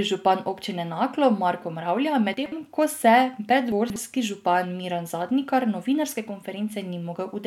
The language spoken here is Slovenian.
župan Občine Naklo Marko Mravlja, medtem ko se preddvorski župan Miran Zadnikar novinarske konference ni mogel